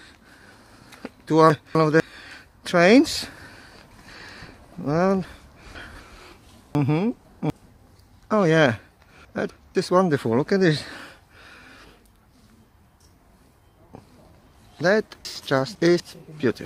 to one of the trains. Well, mm-hmm. Oh yeah, that is wonderful. Look at this. That is just beautiful.